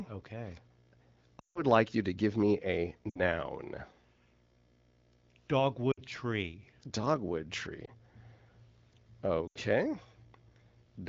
Okay. like you to give me a noun. Dogwood tree. Dogwood tree. Okay.